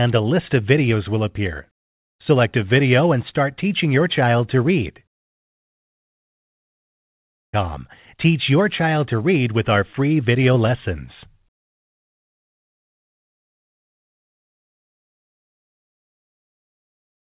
a list of videos will appear. Select a video and start teaching your child to read. Teach your child to read with our free video lessons.